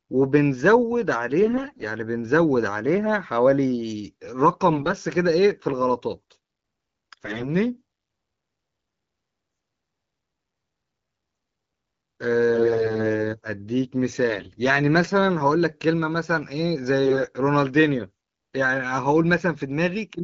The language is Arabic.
وبنزود عليها يعني بنزود عليها حوالي رقم بس كده ايه في الغلطات فاهمني آه، اديك مثال يعني مثلا هقول لك كلمه مثلا ايه زي رونالدينيو يعني هقول مثلا في دماغي كلمه